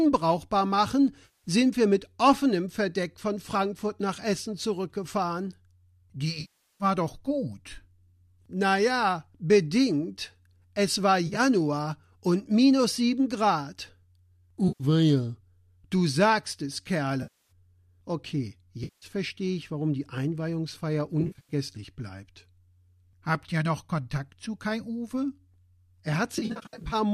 unbrauchbar machen, sind wir mit offenem Verdeck von Frankfurt nach Essen zurückgefahren. Die war doch gut, naja, bedingt. Es war Januar und minus sieben Grad. Uweia. Du sagst es, Kerle. Okay, jetzt verstehe ich, warum die Einweihungsfeier unvergesslich bleibt. Habt ihr noch Kontakt zu Kai-Uwe? Er hat sich nach ein paar